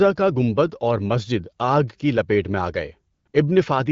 کا گنبد اور مسجد آگ کی لپیٹ میں آ گئے۔ ابن فادی